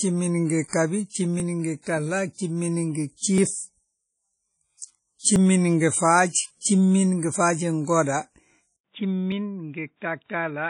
gjimin ngi ghabi gtahla, gjimin ngi gjiif, gjimin ngi faaj, gjimin ngi faajingooda, gjimin ngi gtahala,